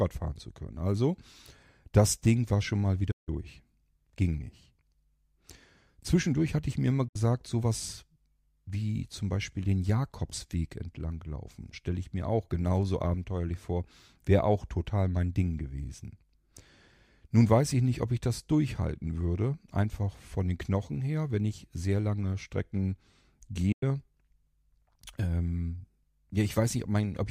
fahren zu können. Also, das Ding war schon mal wieder durch. Ging nicht. Zwischendurch hatte ich mir immer gesagt, sowas wie zum Beispiel den Jakobsweg entlang laufen, stelle ich mir auch genauso abenteuerlich vor, wäre auch total mein Ding gewesen. Nun weiß ich nicht, ob ich das durchhalten würde, einfach von den Knochen her, wenn ich sehr lange Strecken gehe. Ähm, ja, ich weiß nicht, ob, mein, ob